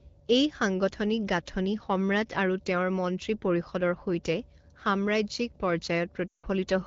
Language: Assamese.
এই সাংগঠনিক গাঁথনি সম্ৰাট আৰু তেওঁৰ মন্ত্ৰী পৰিষদৰ সৈতে সাম্ৰাজ্যিক পৰ্য্যায়ত প্ৰতিফলিত